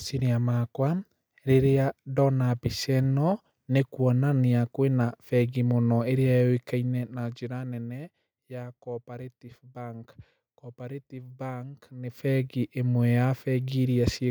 meciria makwa rĩrĩa ndona mbica ĩno nĩ kuonania kwĩna bengi mũno ĩrĩa yũĩkaine na njĩra nene ya Co-operative bank. Co-operative bank nĩ bengi imwe ya bengi iria ciĩ